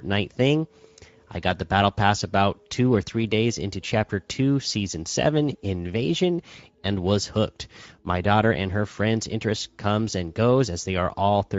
thing. I got the battle pass about two or three days into Chapter 2, Season 7, Invasion, and was hooked. My daughter and her friends' interest comes and goes as they are all